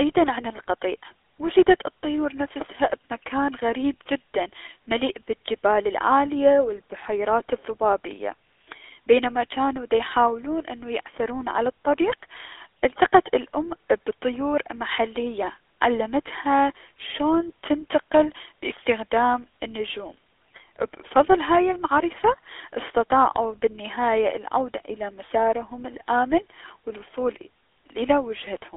بعيدا عن القطيع، وجدت الطيور نفسها ابمكان غريب جدا مليء بالجبال العالية و البحيرات الضبابية بينما جانو ديحاولون انو يعثرون على الطريق، التقت الأم ابطيور محلية علمتها شون تنتقل بأستخدام النجوم ابفضل هاي المعرفة استطاعو بالنهاية العودة الى مسارهم الأمن و الوصول الى وجهتهم.